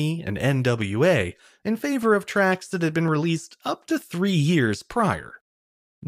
and NWA in favor of tracks that had been released up to three years prior.